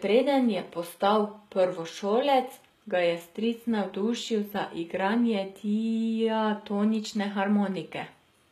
preden je postal prvošolec, ga je stric navdušil za igranje diatonične harmonike.